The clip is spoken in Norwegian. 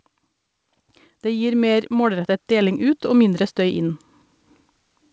Det gir mer målrettet deling ut, og mindre støy inn.